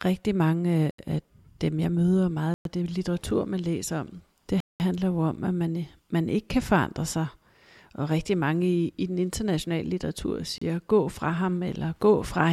Rigtig mange af dem, jeg møder, og meget af det litteratur, man læser om, det handler jo om, at man, man ikke kan forandre sig. Og rigtig mange i, i den internationale litteratur siger, gå fra ham eller gå fra